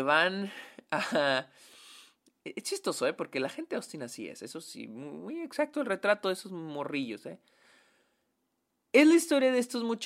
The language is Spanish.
van a... Es chistoso, ¿eh? Porque la gente de Austin así es, eso sí, muy exacto el retrato de esos morrillos, ¿eh? Es la historia de estos